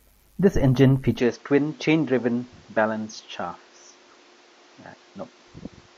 This engine features twin, chain-driven balance shafts.